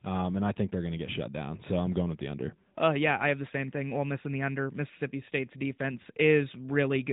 Um, and I think they're going to get shut down. So I'm going with the under. Uh, yeah, I have the same thing. Ole Miss in the under. Mississippi State's defense is really